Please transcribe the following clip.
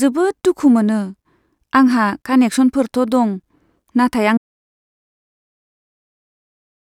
जोबोद दुखु मोनो, आंहा कानेक्सनफोरथ' दं नाथाय आं